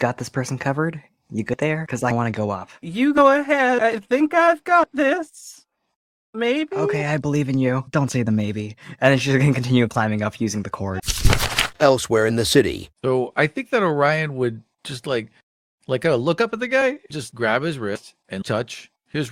got this person covered? You good there? Because I want to go up. You go ahead. I think I've got this. Maybe. Okay, I believe in you. Don't say the maybe. And then she's gonna continue climbing up using the cord. Elsewhere in the city. So I think that Orion would just like like kind uh, of look up at the guy, just grab his wrist and touch his